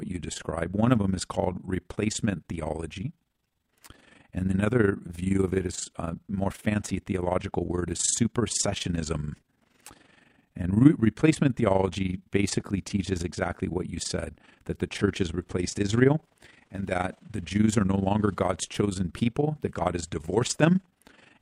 you describe. One of them is called replacement theology. And another view of it is a uh, more fancy theological word is supersessionism. And re- replacement theology basically teaches exactly what you said that the church has replaced Israel and that the Jews are no longer God's chosen people, that God has divorced them,